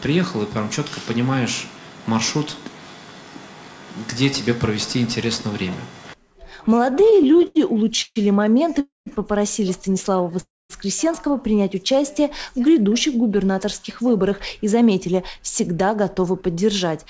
приехал и прям четко понимаешь маршрут, где тебе провести интересное время. Молодые люди улучшили момент и попросили Станислава Воскресенского принять участие в грядущих губернаторских выборах и заметили, всегда готовы поддержать.